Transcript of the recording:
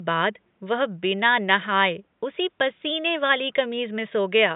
बाद वह बिना नहाए उसी पसीने वाली कमीज में सो गया।